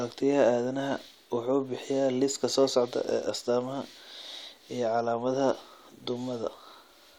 Aragtiyaha Aanadanaha wuxuu bixiyaa liiska soo socda ee astamaha iyo calaamadaha duumada.